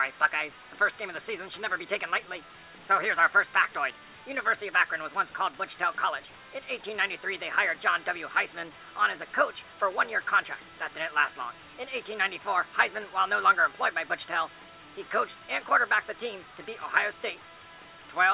Alright, Buckeyes, the first game of the season should never be taken lightly. So here's our first factoid. University of Akron was once called Buchtel College. In 1893, they hired John W. Heisman on as a coach for a one-year contract. That didn't last long. In 1894, Heisman, while no longer employed by Buchtel, he coached and quarterbacked the team to beat Ohio State 12